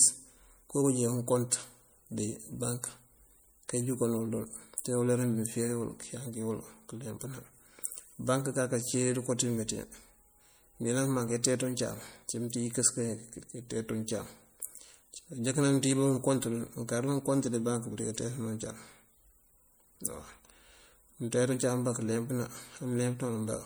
koo uwí kúuk jee unkont dí bank, keenjunkan uwul dël tee uler uwímbi mëëfíir uwël këëyanki uwul këëleempëna. Bank aka cí ţëënko ţí meenţí mëyëlan pëëmaŋ keţeeţ uncáam uncí mëëntíij káasiya kayak keţeeţ uncáam unjëënkëna mëëţíij unkont dël. Mëëkáaţ bá unkont dël bëërika ţeeţanu uncáam waw. Mëënţeenţ uncáam mbá këëleempëna, amëëleemp mbá